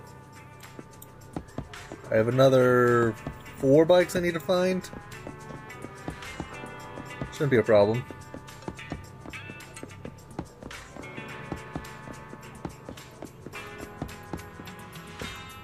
I have another four bikes I need to find. Shouldn't be a problem.